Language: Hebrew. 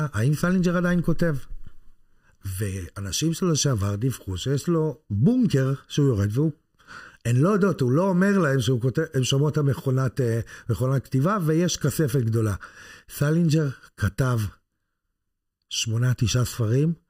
האם סלינג'ר עדיין כותב? ואנשים שלו לשעבר דיווחו שיש לו בונקר שהוא יורד והוא... הן לא יודעות, הוא לא אומר להם שהוא כותב, הן שומעות המכונת אה, מכונת כתיבה ויש כספת גדולה. סלינג'ר כתב שמונה, תשעה ספרים,